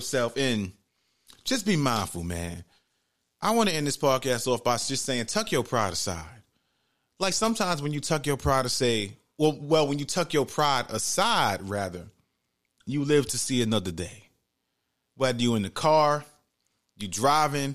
yourself, and just be mindful, man. I want to end this podcast off by just saying, tuck your pride aside. Like sometimes when you tuck your pride aside, well, well, when you tuck your pride aside, rather, you live to see another day. Whether you're in the car, you driving,